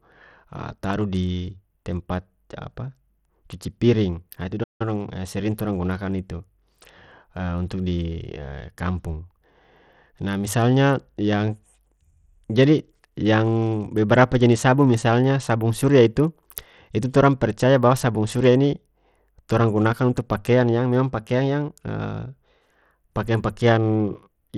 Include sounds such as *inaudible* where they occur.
*hesitation* taru di tempat apa cuci piring ah itu dorang *hesitation* sering torang gunakan itu *hesitation* untuk di *hesitation* kampong nah misalnya yang jadi yang beberapa jenis sabong misalnya sabong surya itu-itu torang percaya bahwa sabong surya ini torang gunakan untuk pakeang yang memang pakeang yang *hesitation* pakeang pakeang